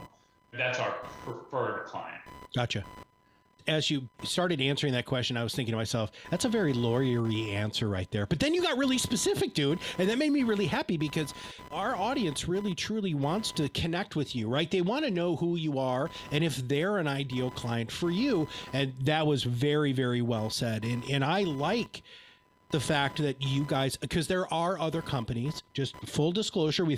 That's our preferred client. Gotcha as you started answering that question, I was thinking to myself, that's a very lawyery answer right there. But then you got really specific, dude. And that made me really happy because our audience really truly wants to connect with you, right? They want to know who you are and if they're an ideal client for you. And that was very, very well said. And and I like the fact that you guys, because there are other companies, just full disclosure, we've